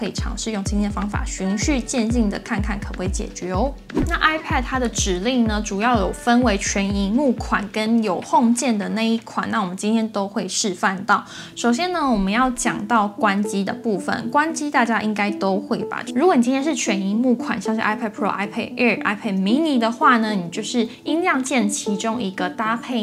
以尝试用今天的方法，循序渐进的看看可不可以解决哦。那 iPad 它的指令呢，主要有分为全荧幕款跟有 Home 键的那一款。那我们今天都会示范到。首先呢，我们要讲到关机的部分。关机大家应该都会吧？如果你今天是全荧幕款，像是 iPad Pro、iPad Air、iPad Mini 的话呢，你就是音量键其中一个搭配